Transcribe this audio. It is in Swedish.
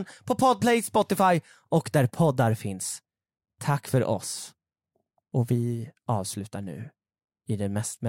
på Podplay, Spotify och där poddar finns. Tack för oss. Och vi avslutar nu i den mest